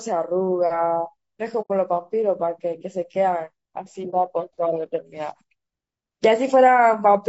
se arruga, no es como los vampiros para que, que se quedan así guapos toda la eternidad. Ya si fueran vampiros,